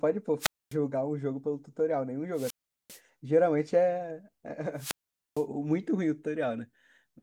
pode, pô, jogar um jogo pelo tutorial, nenhum jogo, geralmente é, é, o- o muito ruim o tutorial, né?